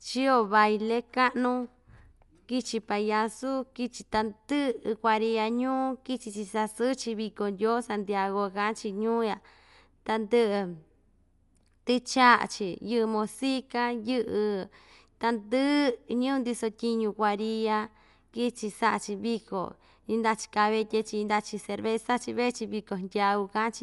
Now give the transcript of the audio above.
Chio baile ka'nu kichi payasu kichi tandɨ'ɨ kuariya ñuu kichi‑chi sasɨɨ‑chi viko ndyoo santiago ka'an‑chi ñuu ya tandɨ'ɨ ticha'a‑chi yɨ'ɨ mosika yɨ'ɨ tandɨ'ɨ ñɨvɨ ndiso tyiñu kuaria kichi sa'a‑chi viko yɨnda‑chi kavetye‑chi yɨnda'a‑chi cerveza‑chi vee‑chi viko hndyau ka'an‑chi